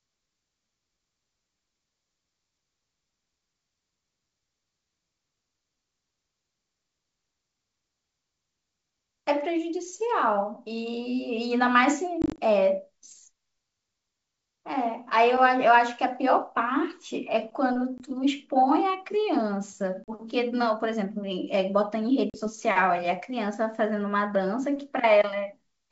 É prejudicial. E, e ainda mais se, é, É, aí eu, a- eu acho que a pior parte é quando tu expõe a criança, porque não, por exemplo, em- é, bota em rede social ali a criança fazendo uma dança que pra ela,